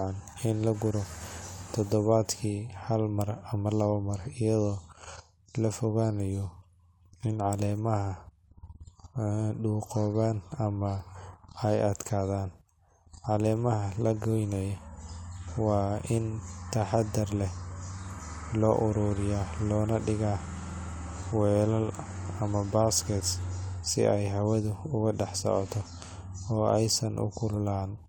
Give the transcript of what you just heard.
in la guro toddobaadkii hal mar ama laba mar iyadoo laga fogaado in caleemaha duqoobaan ama ay adkaadaan. Caleemaha la guranayo waa in si taxaddar leh loo ururiyaa loona dhigaa weelal ama baskets si ay hawadu uga dhex socoto oo aysan u kululaan.